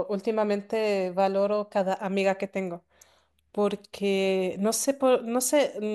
últimamente valoro cada amiga que tengo, porque no sé, por- no sé,